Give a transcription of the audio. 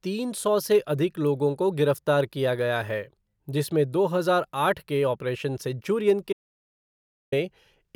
तीन सौ से अधिक लोगों को गिरफ्तार किया गया है, जिसमें दो हजार आठ के ऑपरेशन सेंचुरियन के में